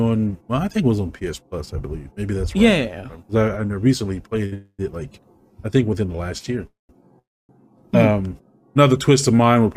on. Well, I think it was on PS Plus, I believe. Maybe that's right. Yeah, I, I recently played it like I think within the last year. Mm. Um, another twist of mine would